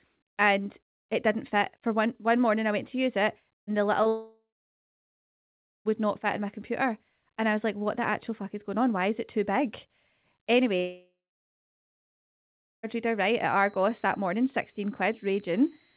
and it didn't fit. For one one morning I went to use it and the little would not fit in my computer. And I was like, what the actual fuck is going on? Why is it too big? Anyway, reader, right, at Argos that morning, 16 quid, raging.